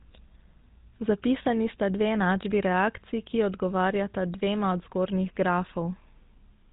Zapisani sta dve enačbi reakcij, ki odgovarjata dvema od zgornjih grafov.